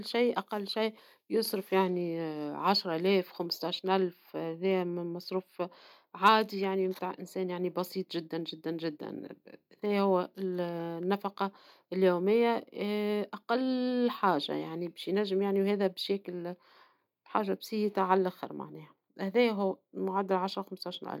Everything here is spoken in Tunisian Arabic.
شي أقل شي يصرف يعني عشرة الاف خمسة عشر الف ، فهذا مصروف عادي نتاع انسان بسيط جدا جدا ، النفقة اليومية اقل حاجة باش ياكل حاجة بسيطة علخر ،هذايا هو المعدل عشرة الاف حتى خمسة عشر الف.